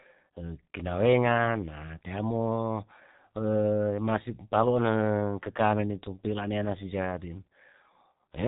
kinawengan ahh teamo masip palo ne kekawean pilawean nasi jaha den